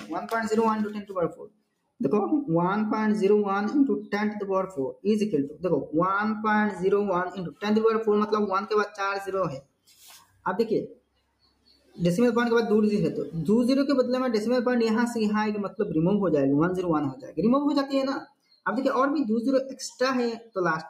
है one point zero one into ten to बड़ा four देखो 1.01 point zero one into ten दर four is equal to देखो 1.01 point zero one into ten दर four मतलब one के बाद चार जीरो है अब देखिए डेसिमल पॉइंट के बाद दो जीरो है तो दो जीरो के बदले में डेसिमल पॉइंट यहाँ से यहाँ आएगा मतलब रिमूव हो जाएगा वन जीरो वन हो जाएगा रिमूव हो जाती है ना अब देखिए और भी दो जीरो एक्स्ट्रा है तो लास्ट